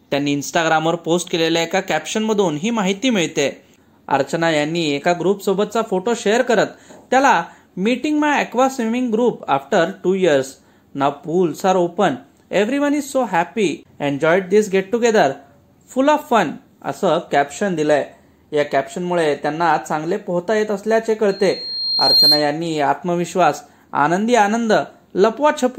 त्यांनी इंस्टाग्रामवर पोस्ट केलेल्या एका कॅप्शनमधून ही माहिती मिळते अर्चना यांनी एका ग्रुपसोबतचा फोटो शेअर करत त्याला meeting my aqua swimming group after two years ना pools are open everyone is so happy enjoyed this get together full of fun असं कॅप्शन दिलंय या कॅप्शनमुळे त्यांना चांगले पोहता येत असल्याचे कळते अर्चना यांनी आत्मविश्वास आनंदी आनंद लपवा छपवी